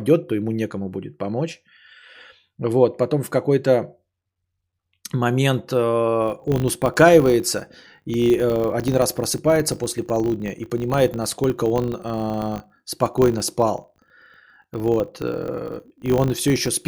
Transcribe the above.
упадет, то ему некому будет помочь. Вот, потом в какой-то момент э, он успокаивается и э, один раз просыпается после полудня и понимает, насколько он э, спокойно спал. Вот. Э, и он все еще